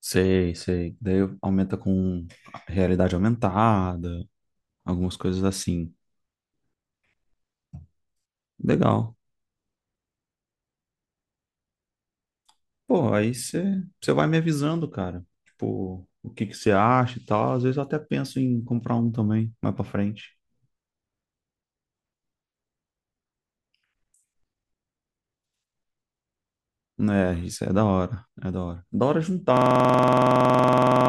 Sei, sei. Daí aumenta com realidade aumentada, algumas coisas assim. Legal. Pô, aí você você vai me avisando, cara. Tipo, o que que você acha e tal. Às vezes eu até penso em comprar um também, mais pra frente. Né, isso é da hora, é da hora. Da hora juntar,